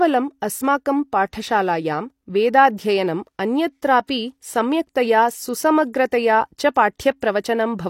केवलम् अस्माकं पाठशालायां वेदाध्ययनम् अन्यत्रापि सम्यक्तया सुसमग्रतया च पाठ्यप्रवचनं